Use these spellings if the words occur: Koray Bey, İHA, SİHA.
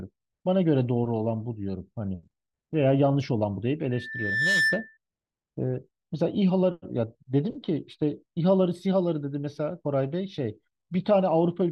Bana göre doğru olan bu diyorum hani veya yanlış olan bu deyip eleştiriyorum. Neyse. Ee, mesela İHA'lar ya dedim ki işte İHA'ları SİHA'ları dedi mesela Koray Bey şey bir tane Avrupa